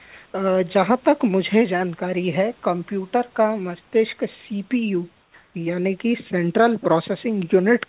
अ, जहाँ तक मुझे जानकारी है कंप्यूटर का मस्तिष्क सीपीयू यानी कि सेंट्रल प्रोसेसिंग यूनिट